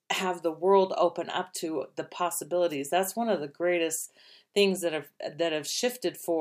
have the world open up to the possibilities. That's one of the greatest things that have that have shifted